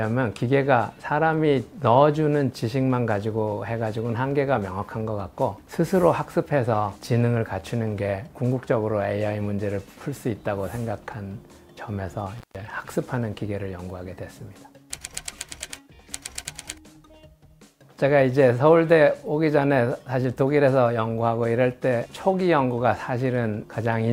기계가 사람이 넣어주는 지식만 가지고 해가지고는 한계가 명확한 것 같고 스스로 학습해서 지능을 갖추는 게 궁극적으로 AI 문제를 풀 수 있다고 생각한 점에서 학습하는 기계를 연구하게 됐습니다. 제가 이제 서울대 오기 전에 사실 독일에서 연구하고 이럴 때 초기 연구가 사실은 가장